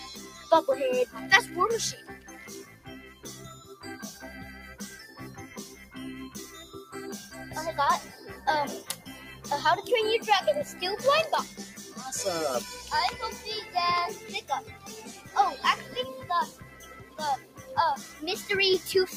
Bubblehead. That's War Machine. I got um, a How to Train Your Dragon Steel Blind Box. Awesome. I hope we get Hiccup. Oh, actually, the, the uh, Mystery